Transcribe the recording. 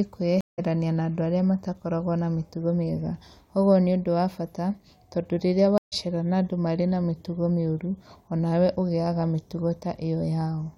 kwĩeherania andũ arĩa matakoragwo na mĩtugo mĩega oho nĩũndũ wa bata tondu rĩrĩa wa cera marĩ na mĩtugo mĩũru onawe ũgĩaga mĩtugo ta ĩyo yao.